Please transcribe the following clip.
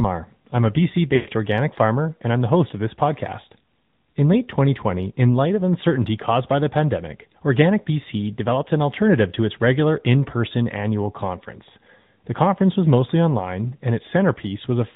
Marr. I'm a BC based organic farmer, and I'm the host of this podcast. In late 2020, in light of uncertainty caused by the pandemic, Organic BC developed an alternative to its regular in person annual conference. The conference was mostly online, and its centerpiece was a